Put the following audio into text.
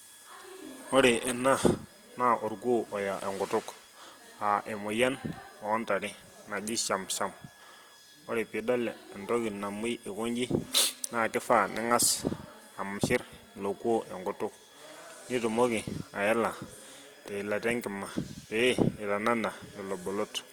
Ore ena naa orkuo oya enkutuk naa emoyian oontare naji shamsham. Ore pee idol entoki namuoi aikoji naa kifaa ningas amishir ilo kuo oya enkutuk. Pee itumoki aela te ilata enkima pee itanana lelo bolot,